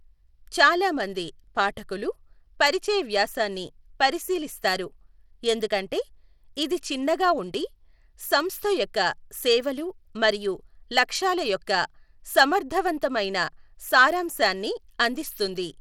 చాలా మంది పాఠకులు పరిచయ వ్యాసాన్ని పరిశీలిస్తారు, ఎందుకంటే ఇది చిన్నగా ఉండి సంస్థ యొక్క సేవలు మరియు లక్ష్యాల యొక్క సమర్థవంతమైన సారాంశాన్ని అందిస్తుంది.